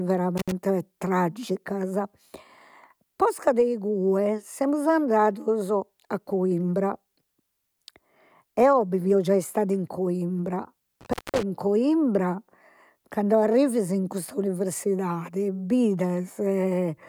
veramente traggicas, posca de igue semus andados a Coimbra, eo bi fio già istada in Coimbra, in Coimbra cando arrivis in custa universidade bides